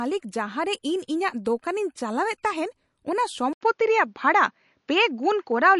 ᱢᱟᱹᱞᱤᱠ ᱡᱟᱦᱟᱨᱮ ᱤᱧ ᱤᱧᱟᱹᱜ ᱫᱚᱠᱟᱱᱤᱧ ᱪᱟᱞᱟᱣᱮᱫ ᱛᱟᱦᱮᱱ ᱚᱱᱟ ᱥᱚᱢᱯᱚᱛᱛᱤ ᱨᱮᱭᱟᱜ ᱵᱷᱟᱲᱟ ᱯᱮ ᱜᱩᱱ ᱠᱚᱨᱟᱣ